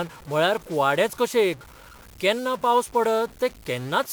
म्हळ्यार कुवाडेंच कशें एक, केन्ना पावस पडत तें केन्नाच